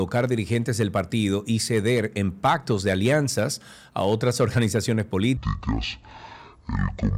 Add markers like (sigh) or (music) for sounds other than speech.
colocar dirigentes del partido y ceder en pactos de alianzas a otras (laughs) organizaciones políticas. El